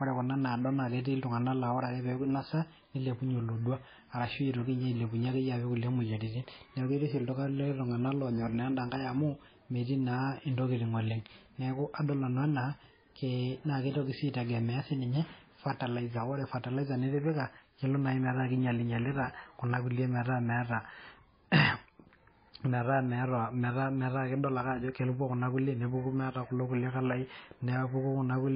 oree kuna naado naa ketii iltung'anak laa ore ake peeku einasa neilepunye olodua arashu eitoki ailepunye ake iye kulie moyiaritin neeku keeti oshi iltung'anak oonyoor enda nkae amuu metii naa intokiting oleng' neeku kadol nanu enaa naa keitoki sii aitegemea sininye fertilizer ore fertilizer nitipika kelo nayii metaa keinyalinyalita kuna kulie metaa meeta idol ake ajo kepuo kuna kulie nepuku meeta kulo kulie kalaii nepuku kuna kulie